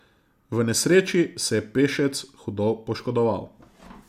V nesreči se je pešec hudo poškodoval.